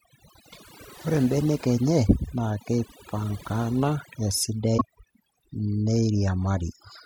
Ore mbenek enye naa keipankana esidai neiriamari.